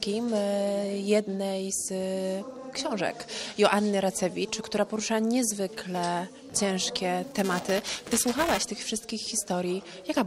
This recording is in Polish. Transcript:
e, jednej z e, książek Joanny Racewicz, która porusza niezwykle ciężkie tematy. Gdy słuchałaś tych wszystkich historii, jaka